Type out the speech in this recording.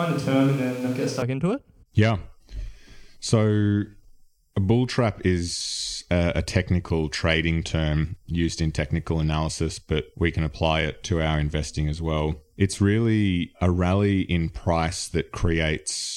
the term and then get stuck into it? Yeah. So a bull trap is a, uh, a technical trading term used in technical analysis, but we can apply it to our investing as well. It's really a rally in price that creates